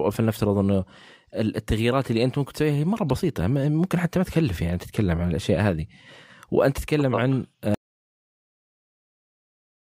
فلنفترض انه التغييرات اللي انت ممكن تسويها هي مره بسيطه ممكن حتى ما تكلف يعني تتكلم عن الاشياء هذه وانت تتكلم عن